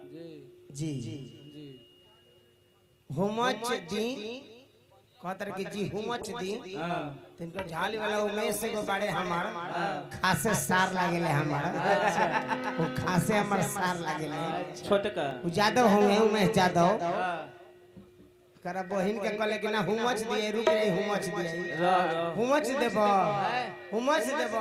जी जी हुमच दी कहता है कि जी हुमच दी तिनकर झाल वाला उमेश से को बाड़े हमारा हाँ। खासे सार लगे ले हमारा अच्छा। आसे हमर सार लागे छोटका उ ज्यादा होंगे उमेश यादव कर बहिन के कहले कि ना हुमच दिए रुक रे हुमच दिए हुमच देबो हुमच देबो